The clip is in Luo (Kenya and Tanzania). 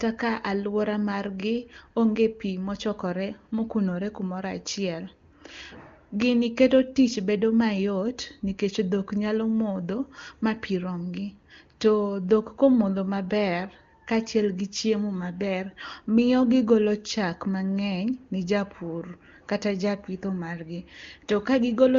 ka alwora margi onge pi mochokore mokunore kumoro achiel. Gini keto tich bedo mayot nikech dhok nyalo modho ma pi romgi. To dhok komodho maber kaachiel gi chiemo maber miyo gigolo chak mang'eny ni japur kata japitho margi. To kagigolo